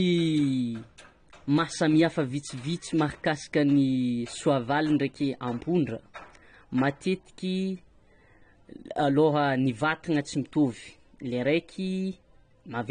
mahasamihafa vitsivitsy mahakasika ny soavaly ndraiky ampondra: matetiky alaoha ny vatagna tsy mitôvy, liaraiky